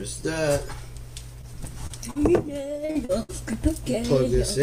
there's that. Plug this